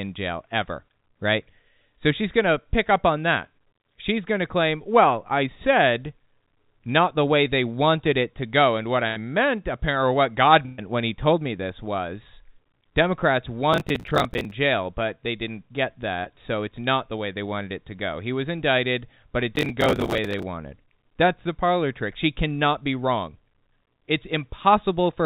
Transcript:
in jail ever, right? So she's going to pick up on that. She's going to claim, well, I said not the way they wanted it to go. And what I meant, apparent or what God meant when he told me this was Democrats wanted Trump in jail, but they didn't get that. So it's not the way they wanted it to go. He was indicted, but it didn't go the way they wanted. That's the parlor trick. She cannot be wrong. It's impossible for